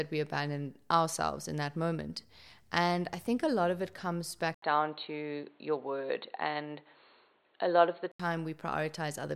that we abandon ourselves in that moment? And I think a lot of it comes back down to your word. And a lot of the time, we prioritize other